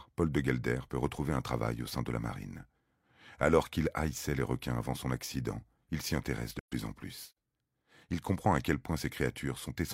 Paul de Gelder peut retrouver un travail au sein de la marine. Alors qu'il haïssait les requins avant son accident, il s'y intéresse de plus en plus. Il comprend à quel point ces créatures sont